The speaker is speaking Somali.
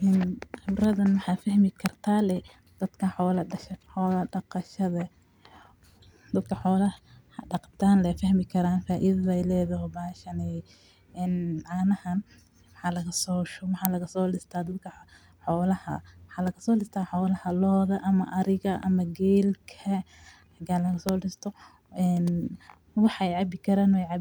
kaan khibradan waxa fahmi kartaa daadka xoola dagatadha daadka xooladha dagdaan aa fahmi karaa faidha ay ledadhay bahashani een canahan waxa laga so lista xoolaha waxa lagasolista xoolaha; lo`oda, ariga ma geelka aya lagasolista waxay cabi karaan way